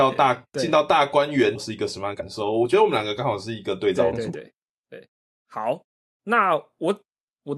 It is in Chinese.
到大 进到大观园是一个什么样的感受？我觉得我们两个刚好是一个对照组。对对对，好，那我我